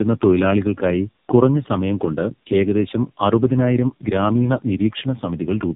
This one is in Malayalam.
വരുന്ന തൊഴിലാളികൾക്കായി കുറഞ്ഞസമയം കൊണ്ട് ഏകദേശം അറുപതിനായിരം ഗ്രാമീണ നിരീക്ഷണ സമിതികൾ